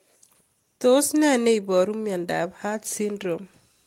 Tos nee neiparu miondop Arts syndrome